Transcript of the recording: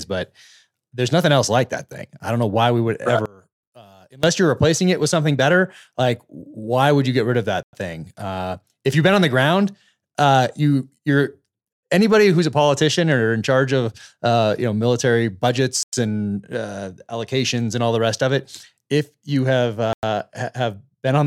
but there's nothing else like that thing. I don't know why we would ever, uh, unless you're replacing it with something better, like why would you get rid of that thing? Uh, if you've been on the ground, uh, you you're anybody who's a politician or in charge of uh, you know military budgets and uh, allocations and all the rest of it. If you have uh, have been on